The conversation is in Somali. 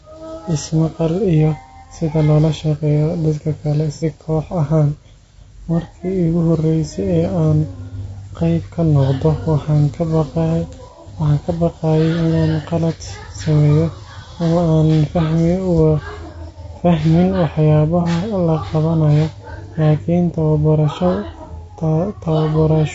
is-maqal, iyo sida loola shaqeeyo dadka kale si koox ahaan. Markii iigu horreysay ee aan qayb ka noqdo, waxaan ka baqayay inaan khalad sameeyo ama aanan fahmin waxyaabaha la qabanayo. Laakiin